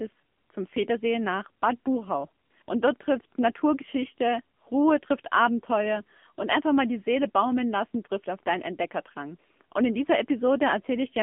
es zum Federsee nach Bad Buchau. Und dort trifft Naturgeschichte, Ruhe trifft Abenteuer und einfach mal die Seele baumeln lassen trifft auf deinen Entdeckerdrang. Und in dieser Episode erzähle ich dir